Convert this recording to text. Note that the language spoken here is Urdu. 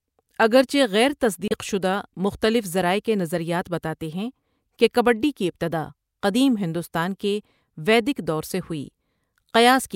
اگرچہ غیر تصدیق شدہ، مختلف ذرائع کے نظریات بتاتے ہیں کہ کبڈی کی ابتدا قدیم ہندوستان کے ویدک دور سے ہوئی، قیاس